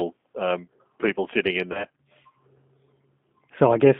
um, people sitting in that so I guess